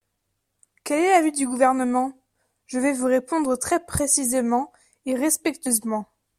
Quel est l’avis du Gouvernement ? Je vais vous répondre très précisément et respectueusement.